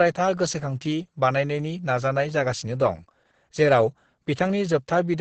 अरायथा गोसोखांथि बानायनायनि नाजानाय जागासिनो दं, जेराव बिथांनि जोबथा